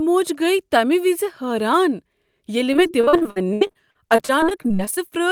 موج گٔیہ تمہِ وِزِ حٲران، ییٚلہِ مے تِمن وننہِ اچانک نیصف رٲژ